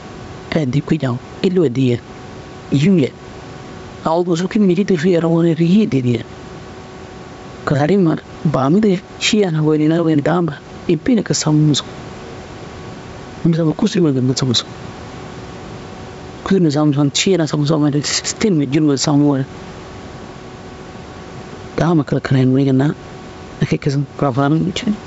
addi yiĩ addiyen kasarima baami dige šiya goyi ina goyi dama îmbi kasamsun mîšil kûsurma samsun ciira samsun tinma julma samuŋoore daama karakara ŋiri ginna a ke kisim farafane